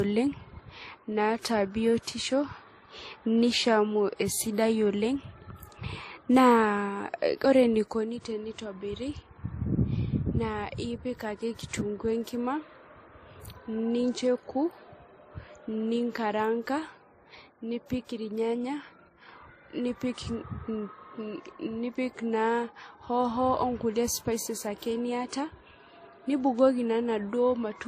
oleng, naata biotisho, neishamu esidai oleng, na oore eneikoni teneitobiri, naa ipik aake kitunguu enkima, nincho eoku, ninkaraanka, nipik irnyanya, nipik naa hoho onkulie spices aake niata, nibukoki naa